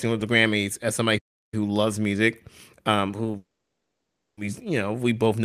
with the Grammys as somebody who loves music, um, who music, you know, we both